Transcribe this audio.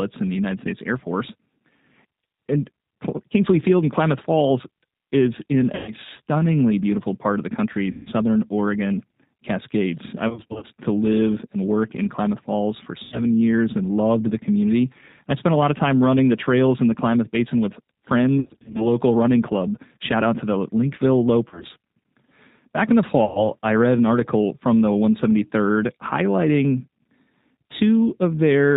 in the United States Air Force. And Kingsley Field in Klamath Falls is in stunningly beautiful part of the country, southern Oregon Cascades. I was blessed to live and work in Klamath Falls for seven years and loved the community. I spent a lot of time running the trails in the Klamath Basin with friends in the local running club. Shout out to the Linkville Lopers. Back in the fall, I read an article from the 173rd highlighting two of their